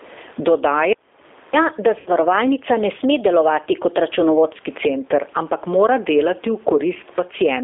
Dodaja, da zavarovalnica ne sme delovati kot računovodski center, ampak mora delati v korist pacienta.